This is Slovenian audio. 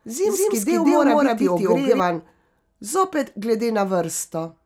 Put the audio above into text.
Zimski del mora biti ogrevan, zopet glede na vrsto.